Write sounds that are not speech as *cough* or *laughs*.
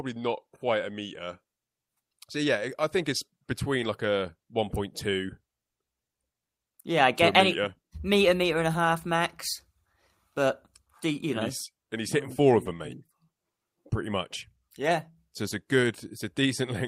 probably not quite a meter. So yeah, I think it's between like a one point two. Yeah, I get any meter meter, meter and a half max. But you know, and he's, and he's hitting four of them, mate. Pretty much. Yeah. So it's a good, it's a decent *laughs*